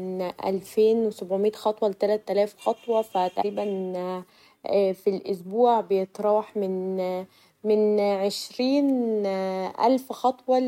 ألفين و سبعوميه خطوه ل تلاتلاف خطوه يعني تقريبا في الاسبوع بيتراوح من عشرين الف خطوه